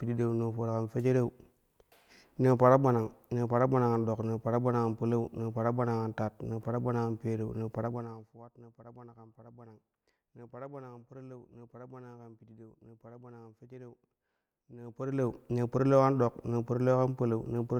pididau, naa fuwat kan fejereu, naa paragbanang. Naa paragbanang kan dok, naa paragbanang kan palau, naa paragbanang kan tat, naa paragbanang kan pereu, naa paragbanang kan fuwat, naa paragbanang kan paragbanang, naa paragbanang kan parilau, naa paragbanang kan pididau, naa paragbanang kan fejereu, naa parilau. Naa parilau kan ɗok, naa parilau kan palau, naa parilau